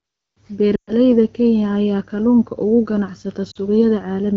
Beeralayda Kenya ayaa kalluunka uga ganacsata suuqyada caalamiga